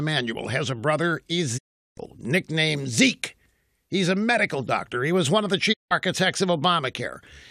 Emanuel, has a brother, Ezekiel, nicknamed Zeke. He's a medical doctor. He was one of the chief architects of Obamacare.